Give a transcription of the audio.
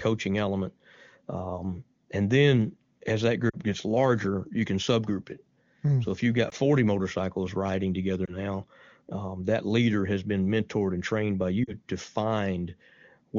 coaching element. Um, and then as that group gets larger, you can subgroup it. Hmm. So if you've got 40 motorcycles riding together now, um, that leader has been mentored and trained by you to find